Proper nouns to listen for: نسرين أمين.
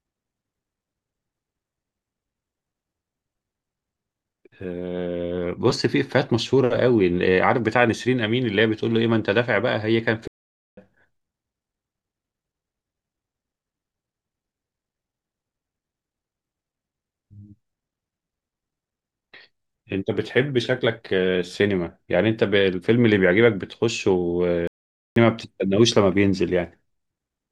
آه، بص في افيهات مشهورة قوي آه، عارف بتاع نسرين امين اللي هي بتقول له ايه ما انت دافع بقى هي كان في ده انت بتحب شكلك آه، السينما يعني انت ب- الفيلم اللي بيعجبك بتخشه آه، السينما بتستناهوش لما بينزل يعني